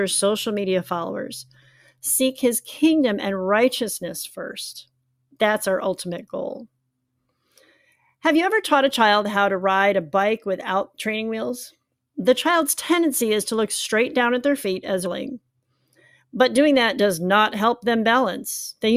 or social media followers. Seek his kingdom and righteousness first. That's our ultimate goal. Have you ever taught a child how to ride a bike without training wheels? The child's tendency is to look straight down at their feet as pedaling. But doing that does not help them balance. They